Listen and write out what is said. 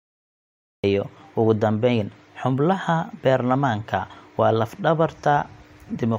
hirgelinayo. Ugu dambeyn, xubnaha baarlamaanka waa laf-dhabarta